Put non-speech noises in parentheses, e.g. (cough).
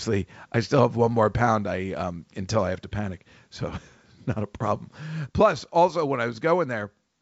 I still have one more pound I um, until I have to panic. (laughs) So not a problem. Plus, also when I was going there,